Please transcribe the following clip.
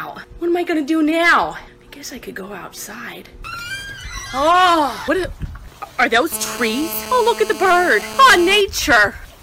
out. What am I gonna do now? I guess I could go outside. Oh, what a, are those trees? Oh, look at the bird. Oh, nature.